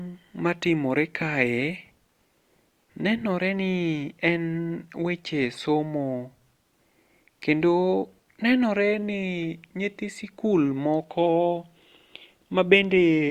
matimore kae, nenore ni en weche somo. Kendo nenore ni nyithi sikul moko mabende